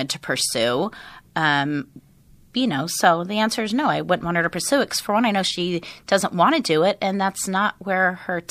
to pursue. Um, you know, so the answer is no. I wouldn't want her to pursue it. Cause for one, I know she doesn't want to do it, and that's not where her